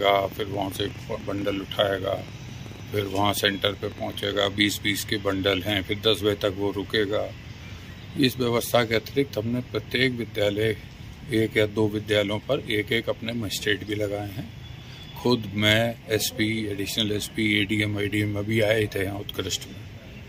फिर वहाँ से बंडल उठाएगा फिर वहाँ सेंटर पे पहुँचेगा बीस बीस के बंडल हैं फिर दस बजे तक वो रुकेगा इस व्यवस्था के अतिरिक्त हमने प्रत्येक विद्यालय एक या दो विद्यालयों पर एक एक अपने मजिस्ट्रेट भी लगाए हैं खुद मैं SP additional SP ADM e IDM अभी आए थे यहाँ उत्कृष्ट में